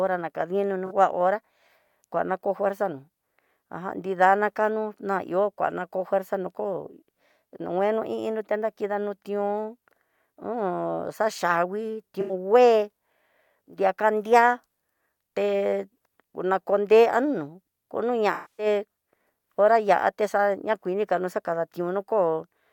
nakandinó, inu no ngua hora kuana ku fuerza no ajan nrida na kano na ihó kuan ko fuerza nako ngueno i ino ta nakidano no tión hu hó xachangui, tion ngue nakandiá he nrakondiano kono yate hora yate ñakuini yano xakadatión noko